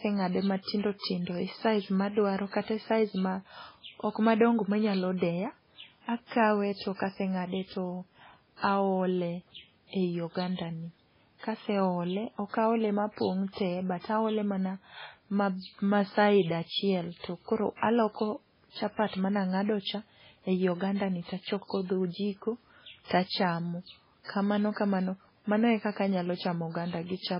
ng'ade matindo tindo e size madwaro kata e size ma okma dongo manyalo deya, akawe to kase ng'ade to aole ei ogandani. Kase ole, okaole mapong' te but aole mana ma ma side achiel, to koro aloko chapat mana ng'ado cha ei ogandani tachok gi dho ojiko tachamo. Kamano kamano, mano e kaka nyalo chamo oganda gi